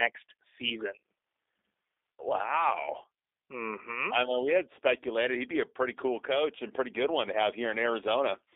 next season. Wow. Mm-hmm. I mean, we had speculated he'd be a pretty cool coach and pretty good one to have here in Arizona.